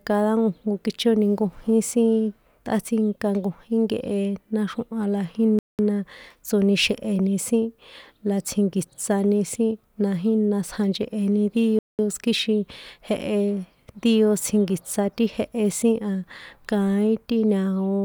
cada nkojnko kíchoni nkojín sin tꞌatsinka nkojín nkehe náxrjónha la jína tsonixje̱heni sin la tsjinkiṭsani sin na jína tsjancheheni díos kixin jehe díos tsjinkiṭsa ti jehe sin a, kaín ti ña̱o